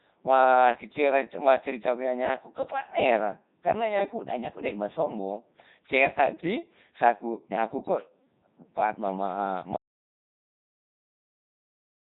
waki sera ma crita wea nyaku kepat nera karena nyaku dae nyaku dae ma sombong ce hati saku nyaku ko paat mama a ma